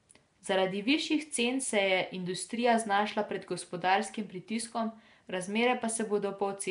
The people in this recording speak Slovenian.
Zaradi višjih cen se je industrija znašla pred gospodarskim pritiskom, razmere pa se bodo po